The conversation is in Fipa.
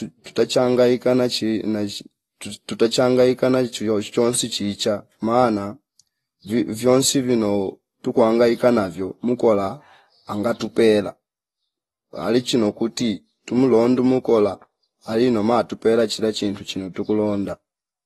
tu- tuta changaikana chi nashi tutachangaika chiwoshi chonsi chicha maana vi- viyonsi vino tukwa anagika navyo mukola anga tupela alichino kuti tumlondu mu kola ainoma tupela chila chintu chino tukulonda